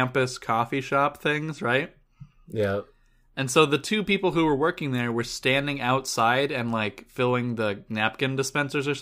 campus coffee shop things, right? Yeah. And so the two people who were working there were standing outside and like filling the napkin dispensers or